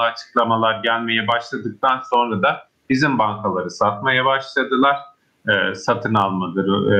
açıklamalar gelmeye başladıktan sonra da bizim bankaları satmaya başladılar e, satın almadır